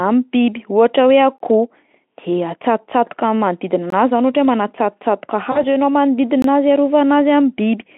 amin'ny biby ohatra hoe akoho, de atsatotsatoka amin'ny manodidina anazy zany ohatra hoe manatsatotsatoka hazo ianao manodidina azy iarovana azy amin'ny biby,